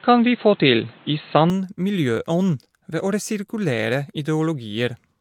kan vi få til, i sann miljøånd, ved å resirkulere ideologier.